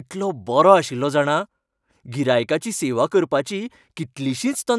कितलो बरो आशिल्लो जाणा, गिरायकाची सेवा करपाचीं कितलिशींच